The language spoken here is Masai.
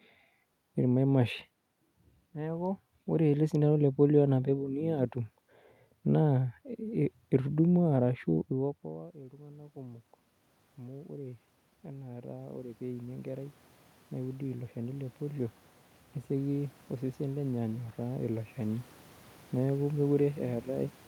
irmamaishi. Neeku wore ele sindano le polio enaa pee eponui aatum, naa etudumua arashu iokoa iltunganak kumok. Amu wore enaata wore pee eini enkerai, neudi ilo shani le polio, nesioki osesen lenye anyorraa ilo shani. Neeku mekure eaatae